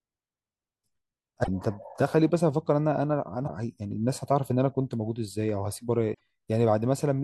انت بتخلي بس افكر ان انا انا انا ه- هي- يعني الناس هتعرف ان انا كنت موجود ازاي او هسيب ورايا يعني بعد مثلا 100